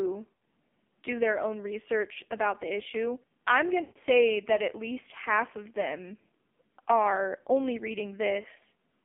do their own research about the issue. I'm going say that at least half of them are only reading this,